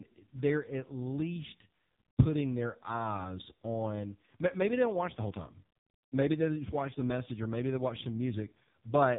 they're at least putting their eyes on. Maybe they don't watch the whole time. Maybe they just watch the message, or maybe they watch some music. But